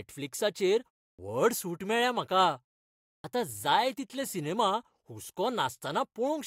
नेटफ्लिक्साचेर व्हड सूट मेळ्ळ्या म्हाका. आतां जाय तितले सिनेमा हुसको नासतना पळोवंक